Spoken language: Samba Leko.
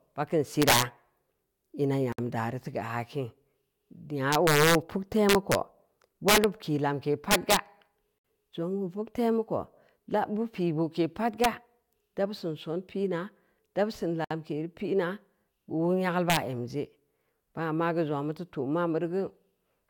bakin sira, ina nyam daareu tikeu akin, nya woo ong puktemu ko, walbu kii lamke pad ga, zong paktemu ko, la’ bu pii gbo’ke pad ga dabu sin soon pina, dabu sin lamke reu pina nm nyageul baa emze, bangna magu zongna mut utu ma’n bureu geu,